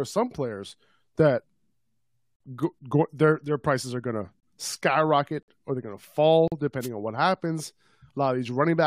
are some players that go, go, their their prices are going to skyrocket or they're going to fall depending on what happens. A lot of these running